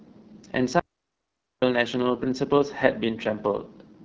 and some national principles had been trampled